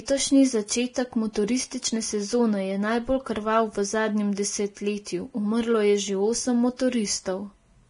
Letošnji začetek motoristične sezone je najbolj krvav v zadnjem desetletju, umrlo je že osem motoristov.